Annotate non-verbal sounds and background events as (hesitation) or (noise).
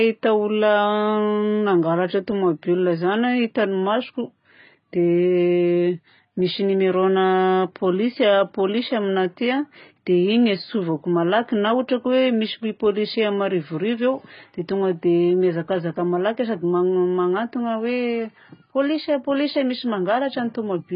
mahita olona nangalatra tomobile zany aho hitan'ny masoko, dia (hesitation) misy numéro-na pôlisy aminahy aty a, dia igny antsovako malaky na ohatra ka hoe misy pôlisy marivorivo eo, dia tonga dia mihazakazaka malaky aho sady magnatona hoe "pôlisy a, pôlisy a, misy mangalatra ny